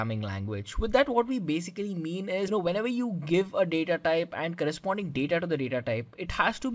language. With that, what we basically mean is, you know, whenever you give a data type and corresponding data to the data type, it has to